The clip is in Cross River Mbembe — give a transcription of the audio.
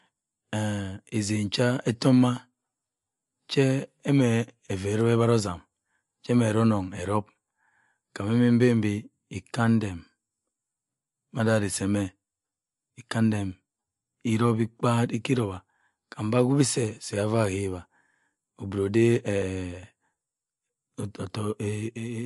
Eten chi esọhm mah chi che erup ewa otam che ede ese-onong erup kami-epen bi ekaxem. ekadem irup bi kpat kam beh ajuwi se-se magewa obera